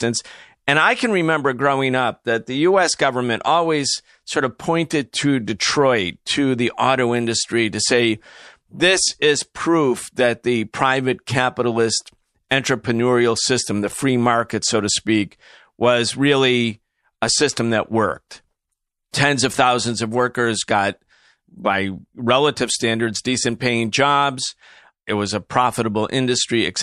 and I can remember growing up that the US government always sort of pointed to Detroit, to the auto industry, to say, this is proof that the private capitalist entrepreneurial system, the free market, so to speak, was really a system that worked. Tens of thousands of workers got, by relative standards, decent paying jobs. It was a profitable industry, et